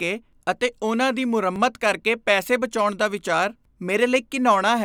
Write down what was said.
ਕੇ ਅਤੇ ਉਹਨਾਂ ਦੀ ਮੁਰੰਮਤ ਕਰਕੇ ਪੈਸੇ ਬਚਾਉਣ ਦਾ ਵਿਚਾਰ ਮੇਰੇ ਲਈ ਘਿਣਾਉਣਾ